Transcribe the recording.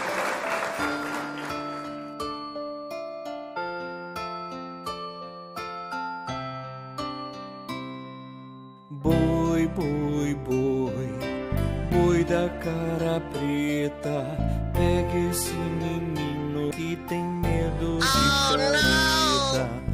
boi, boi, boi, boi da cara preta, pega esse menino que tem medo de carreta.